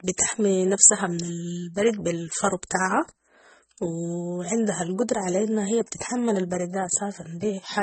بتحمي نفسها من البرد بالفرو بتاعا وعندها القدره علي انها هي بتتحمل البرد ده اساساً دي حاجه